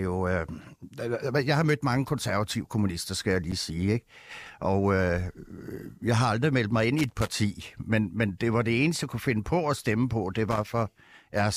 jo... Øh, jeg har mødt mange konservative kommunister, skal jeg lige sige, ikke? Og øh, jeg har aldrig meldt mig ind i et parti, men, men det var det eneste, jeg kunne finde på at stemme på. Det var for... Jeg har